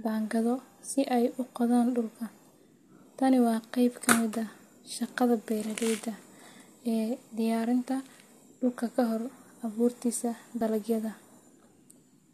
baangado si ay u qodaan dhulka. Tani waa qayb ka mid ah shaqada beeralayda ee diyaarinta dhulka kahor abuurista dalagyada.